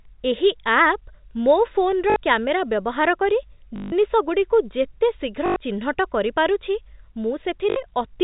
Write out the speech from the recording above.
ଏହି ଆପ୍ ମୋ ଫୋନ୍ର କ୍ୟାମେରା ବ୍ୟବହାର କରି ଜିନିଷଗୁଡ଼ିକୁ ଯେତେ ଶୀଘ୍ର ଚିହ୍ନଟ କରିପାରୁଛି, ମୁଁ ସେଥିରେ